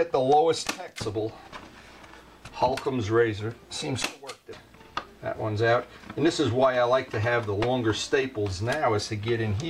it the lowest tech possible, Occam's razor seems to work the that one's out and this is why I like to have the longer staples now is to get in